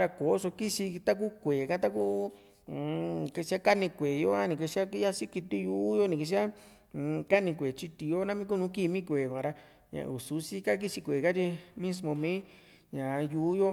koso kisi ta ku ku´e ha taku uu- m ni kisíaa kani ku´e yo a ni kisíaa yasi kiti yu´u a a ni kisíaa kani kué tyiti yo nami ku´nu kiimi kué kua ñara u´su sika kisi kuea tyi mismi mi ña yu´u yo